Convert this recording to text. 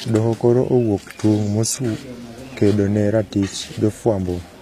Doho koro owuok tung` mosu kedo ne ratich jofuambo